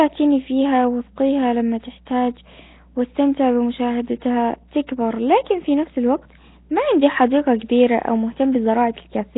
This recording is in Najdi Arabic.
أعتني فيها واسقيها لما تحتاج. واستمتع بمشاهدتها تكبر. لكن في نفس الوقت ما عندي حديقة كبيرة او مهتم بزراعة الكثير